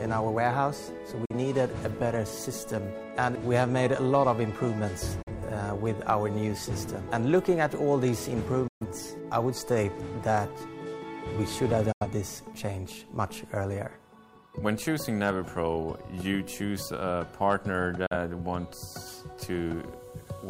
in our warehouse, so we needed a better system. And we have made a lot of improvements uh, with our new system. And looking at all these improvements, I would state that we should have done this change much earlier. When choosing Navipro, you choose a partner that wants to